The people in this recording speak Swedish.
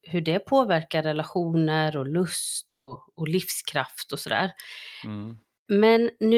hur det påverkar relationer och lust och, och livskraft och sådär. Mm. Men